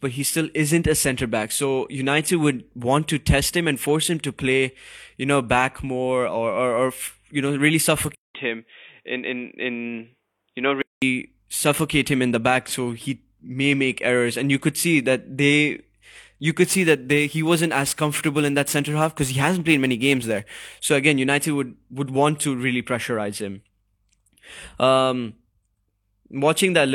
but he still isn't a centre back. So United would want to test him and force him to play, you know, back more or, or, or you know, really suffocate him in, in, in you know, really suffocate him in the back so he may make errors and you could see that they you could see that they he wasn't as comfortable in that center half because he hasn't played many games there so again united would would want to really pressurize him um watching that